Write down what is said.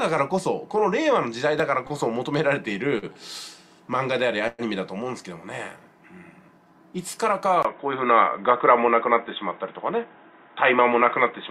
だからこそこの令和の時代だからこそ求められている漫画でありアニメだと思うんですけどもね、うん、いつからかこういうふうな学ランもなくなってしまったりとかねタイマーもなくなってしまったりと